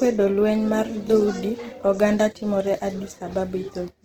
kwedo lweny mar dhoudi oganda timore addis ababa ethiopia